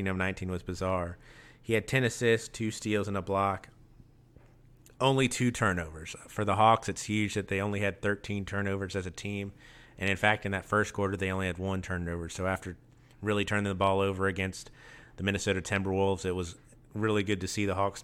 of 19 was bizarre. He had 10 assists, 2 steals, and a block. Only two turnovers. For the Hawks, it's huge that they only had 13 turnovers as a team. And in fact, in that first quarter, they only had one turnover. So after really turning the ball over against the Minnesota Timberwolves, it was really good to see the Hawks